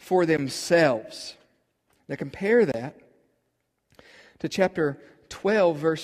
for themselves. Now compare that to chapter 12, verse